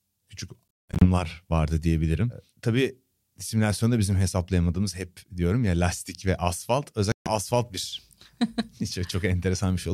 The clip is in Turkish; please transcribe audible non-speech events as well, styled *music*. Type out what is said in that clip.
küçük ayrımlar vardı diyebilirim. E, tabii simülasyonda bizim hesaplayamadığımız hep diyorum ya lastik ve asfalt. Özellikle asfalt bir *laughs* çok, çok enteresan bir şey